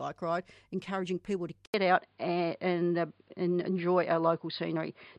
bike ride encouraging people to get out and and, uh, and enjoy our local scenery.